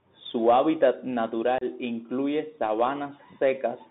Su hábitat natural incluye sabanas secas y